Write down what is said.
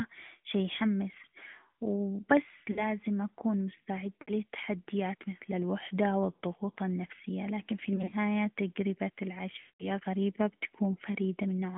البيئة الصحراوية وباخد كمان كتيب يعلمني كيف عيش البيئة وآخر شي باخد معاي كتيب